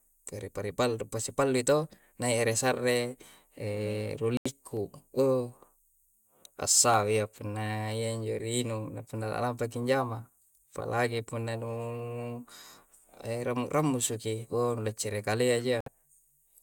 Ere paripallui pasipallui to nai' ere sarre rung likku. Ooowh assaui iyya punna iya injo rinung. Punna la lampa ki njama. Apalagi punna nu enurammu'-rammusu ki. Owh nu lacciri kalea ji yya.